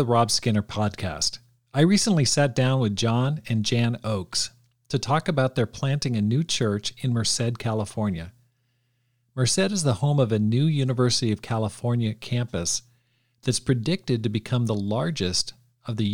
Rob Skinner Podcast. I recently sat down with John and Jan Oakes to talk about their planting a new church in Merced, California. Merced is the home of a new University of California campus that's predicted to become the largest of the